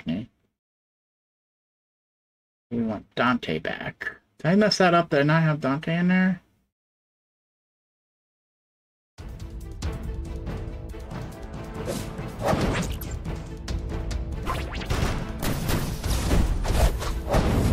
Arachne. We want Dante back. Did I mess that up? Did I not have Dante in there?